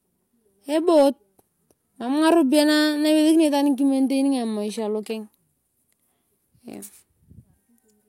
eboot mam ngaropiaye na imentainingae itaani ngini emaisha lokeng eyei